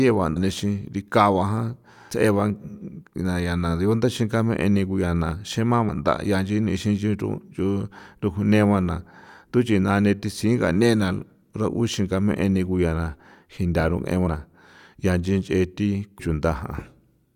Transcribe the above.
ncheba nda dikao ba jaa tjse ba nda diu thja xinga mee ba xen mama xin nchi rua ruju neba uxinga mee nii ko yaa jinda ruge ba ncha nchen nchen thi chunda ja.